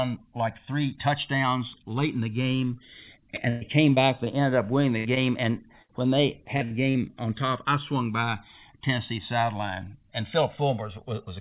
like three touchdowns late in the game, and they came back. They ended up winning the game, and when they had the game on top, I swung by Tennessee sideline, and Phillip Fulmer was, was a